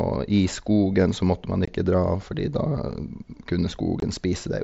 Og i skogen så måtte man ikke dra, fordi da kunne skogen spise deg